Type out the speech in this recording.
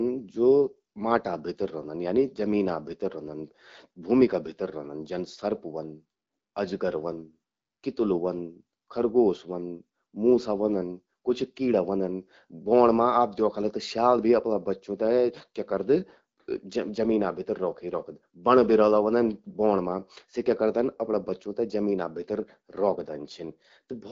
जो माटा भितर रौंदन यानी जमीना भितर रौंदन, भूमि का भितर रौंदन। जन सर्पु ह्वंद, अजगर ह्वंद, कितलु ह्वंद, खरगोश ह्वंद, मूसा ह्वंदन, कुछ कीड़ा ह्वंदन। बौंण मां अगर आप द्योखला त स्याल भी अपणा बच्चूं ते क्या करद, जमीना भितर रौखी रौखद। बणबिरल़ा ह्वंदन बौंण मां, सि क्या करदन अपणा बच्चूं ते जमीना भितर रौखदन छिन। त